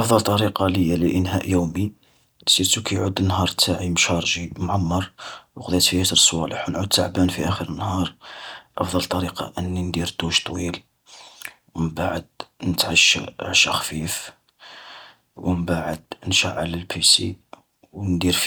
أفضل طريقة ل-لإنهاء يومي، سيرتو كي يعود النهار تاعي مشارجي معمر، وقضيت فيه ياسر الصوالح ونعود تعبان في آخر نهار. أفضل طريقة أني ندير دوش طويل، ومنبعد نتعشا عشا خفيف، ومبعد نشعل البيسي، وندير